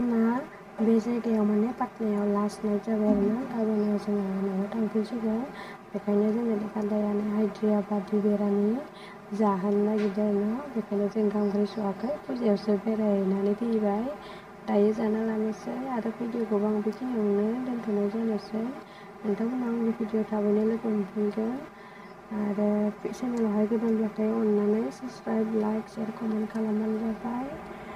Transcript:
na बे जायगायाव माने पाटनायाव लास्ट नाइट जाबाय आरोना गाबोनो जोंहा न'आव थांफिनसिगोन बेखायनो जोंनो लेखादायानो हायद्राबादि बेरानि जाहोनो नागिरदों आरोना बेखायनो जों दा ओंख्रि सङाखै फुजायावसो बेरायनानै फैबाय दायो जाना लानोसै आरो भिडिअखौबो आं बेखिनियावनो दोनथ'नाय जानोसै नोंथांमोना आंनि भिडिअ थाबैनो लोगो मोनफिनगोन आरो चेनेलावहाय गोदानब्लाथाय अननानै साबस्क्राइब लाइक शेयर कमेन्ट खालामबानो जाबाय